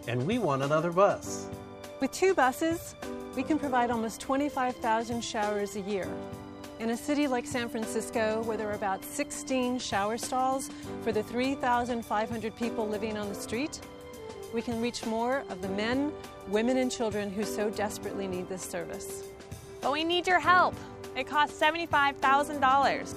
and we want another bus. With two buses, we can provide almost 25,000 showers a year. In a city like San Francisco, where there are about 16 shower stalls for the 3,500 people living on the street, we can reach more of the men, women, and children who so desperately need this service. But we need your help. It costs $75,000